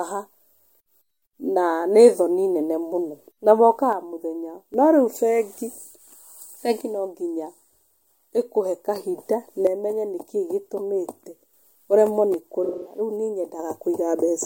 na nĩ thoni nene mũno, na mokaga mũthenya. No rĩu bengi, bengi no nginya ĩkũhe kahinda na ĩmenye nĩkĩĩ gĩtũmĩte ũremwo nĩ kũrĩha. Rĩu niĩ nyenda kũiga mbeca